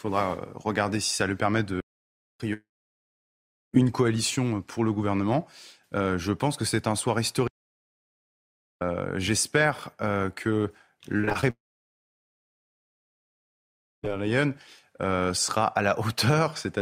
faudra regarder si ça lui permet de, priori, une coalition pour le gouvernement. je pense que c'est un soir historique Euh, j'espère euh, que la réponse der Leyen euh, sera à la hauteur, c'est-à-dire